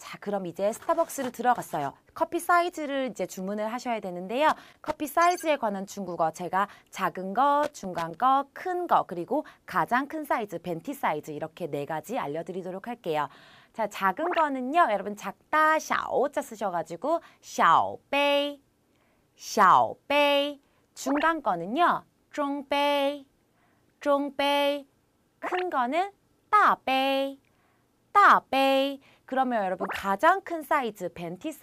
자, 그럼 이제 스타벅스로 들어갔어요. 커피 사이즈를 이제 주문을 하셔야 되는데요. 커피 사이즈에 관한 중국어 제가 작은 거, 중간 거, 큰 거, 그리고 가장 큰 사이즈, 벤티 사이즈 이렇게 네 가지 알려드리도록 할게요. 자, 작은 거는요. 여러분 작다, 샤오자 쓰셔가지고 샤오베이, 샤오베이. 중간 거는요. 쫑베이 종베이. 큰 거는 따베이. 베이 그러면 여러분 가장 큰 사이즈 벤티